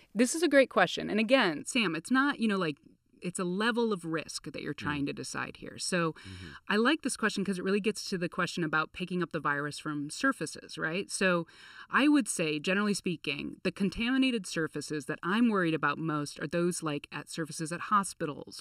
this is a great question. And again, Sam, it's not, you know, like it's a level of risk that you're mm. trying mm to decide here. So mm-hmm. I like this question because it really gets to the question about picking up the virus from surfaces, right? So I would say generally speaking, the contaminated surfaces that I'm worried about most are those like at surfaces at hospitals